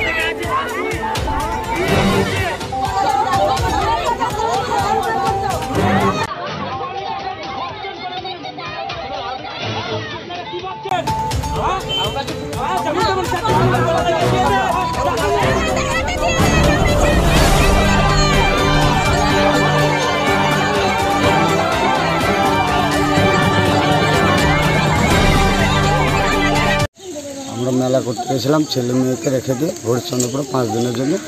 আমরা মেলা করতে গেছিলাম ছেলে মেয়েকে রেখে দিয়ে হরিশ্চন্দ্রপুরে পাঁচ দিনের জন্য